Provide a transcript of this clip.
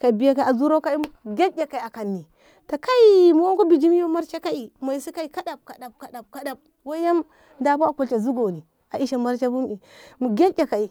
kai biya a kaia zuro ta kai mu gyen ke a kan ta kai mu wanko bijimi yo marshe ka'i moisi ke'e kaɗaf kaɗaf woi ye dama a kolshe zugonni a marshe bu gyenƙa zugoni